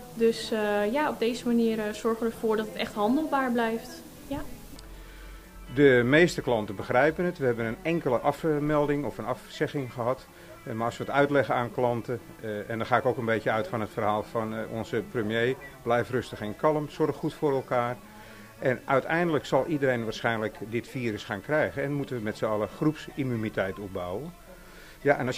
Dus eh, ja, op deze manier eh, zorgen we ervoor dat het echt handelbaar blijft. De meeste klanten begrijpen het. We hebben een enkele afmelding of een afzegging gehad. Eh, maar als we het uitleggen aan klanten, eh, en dan ga ik ook een beetje uit van het verhaal van eh, onze premier, blijf rustig en kalm, zorg goed voor elkaar. En uiteindelijk zal iedereen waarschijnlijk dit virus gaan krijgen en moeten we met z'n allen groepsimmuniteit opbouwen. Ja, en als